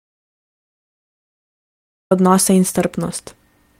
odnose in strpnost.